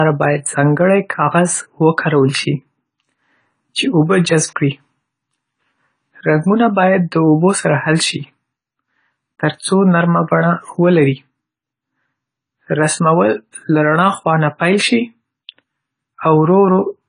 باید ځانګړی کاغذ وکارول شي چې اوبه جذب کړي. رنګونه باید د اوبو سره حل شي تر څو نرمه بڼه ولري. رسمول له رڼا خوا نه پېل شي او ورو ورو